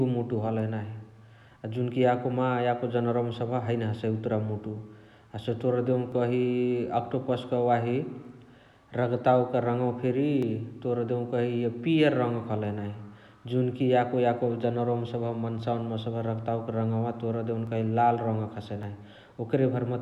मुटु हलही नाही । अ जुनकी याकोमा याको जनावर सबह हैने हसइ उतुरा मुटु । हसे तोर देउनकही अक्टोपस क वाही रगतावक रङवा फेरी तोर देउकही पियर रङक हलही नाही । जुनकी याको याको जनावरनि सबह मन्सावनी रगतावक रङवा तोर देउनकही लाल रङक हसइ नाही । ओकरे भरी